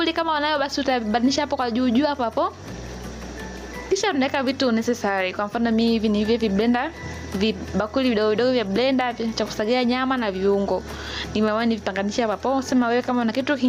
kama wanayo basi utabadilisha hapo kwa juu juu hapo hapo kisha tunaweka vitu necessary kwa mfano mimi hivi ni hivi vibenda vibakuli vidogo vidogo vya blender cha kusagia nyama na viungo nimeamua nivipanganishe hapo sema wewe kama una kitu